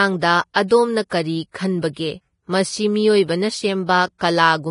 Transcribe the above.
ꯃꯇꯥꯡꯗ ꯑꯗꯣꯝꯅ ꯀꯔꯤ ꯈꯟꯕꯒꯦ? ꯃꯁꯤ ꯃꯤꯑꯣꯏꯕꯅ ꯁꯦꯝꯕ ꯀꯂꯥꯒꯨꯝꯅ